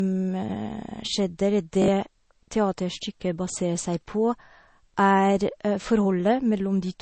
skjedde eller Det teaterstykket baserer seg på, er forholdet mellom de